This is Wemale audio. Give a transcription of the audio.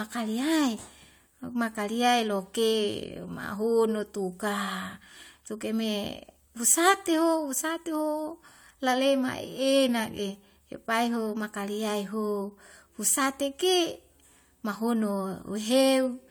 makaliay makaliay loke mahono tuka tukeme husate ho husate ho lalema'i ena'e yupaiho makaliay ho husate ke mahono weheu